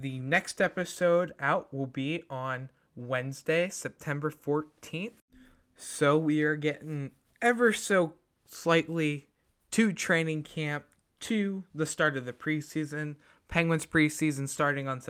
The next episode out will be on Wednesday, September 14th. So we are getting ever so slightly to training camp, to the start of the preseason. Penguins preseason starting on